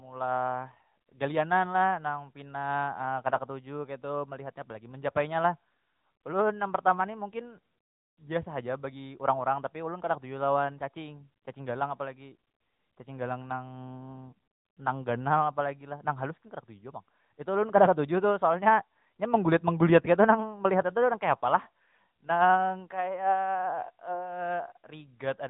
meulah galianan lah nang pina kada ketuju ketu melihatnya apalagi menjapainya lah, ulun nang pertama ni mungkin biasa haja bagi orang- orang tapi ulun kada ketuju lawan cacing, cacing galang apalagi cacing galang nang- nang ganal apalagi lah nang halus gin kada ketuju pang itu ulun kada ketuju tu soalnya inya menggulat mengguliat ketu nang melihat nang tu kaya apa lah nang kaya rigat ada